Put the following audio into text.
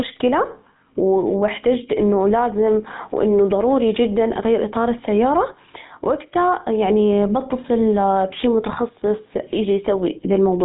مشكلة وإحتجت إنه لازم وإنه ضروري جداً أغير إطار السيارة، وجتها يعني بتصل بشي متخصص يجي يسوي الموضوع،